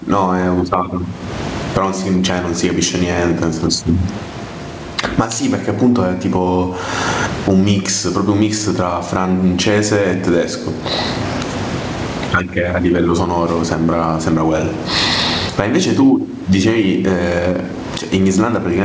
No, è usato, però non si, cioè, non si capisce niente, nel senso- Ma sì, perché appunto è tipo un mix, proprio un mix tra francese e tedesco, anche a livello sonoro sembra, sembra quello. Ma invece tu dicevi, eh, cioè, in Islanda praticamente